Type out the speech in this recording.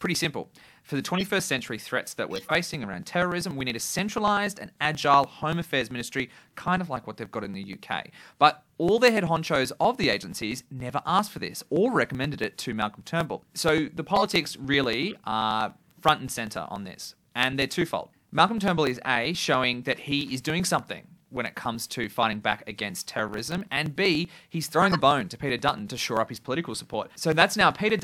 pretty simple. For the 21st century threats that we're facing around terrorism, we need a centralised and agile Home Affairs Ministry, kind of like what they've got in the UK. But all the head honchos of the agencies never asked for this or recommended it to Malcolm Turnbull. So the politics really are front and centre on this, and they're twofold. Malcolm Turnbull is A, showing that he is doing something when it comes to fighting back against terrorism, and B, he's throwing a bone to Peter Dutton to shore up his political support. So that's now Peter